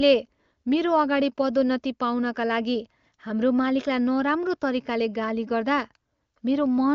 मेरो अगाडि पदोन्नति पाउनका लागि हाम्रो मालिकलाई नराम्रो तरिकाले गाली गर्दा मेरो मन